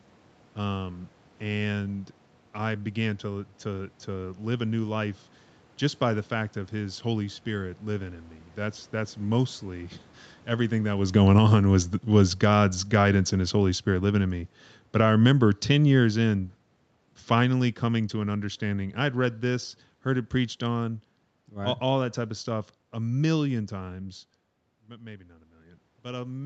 Um, and I began to to to live a new life just by the fact of his holy spirit living in me that's that's mostly everything that was going on was was god's guidance and his holy spirit living in me but i remember 10 years in finally coming to an understanding i'd read this heard it preached on right. all, all, that type of stuff a million times maybe not a million but a many